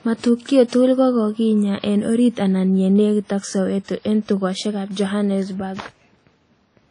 Matukio tigul kokikinya en orit anan nyenekit ak soweto en tukoshek ap jonanesburgh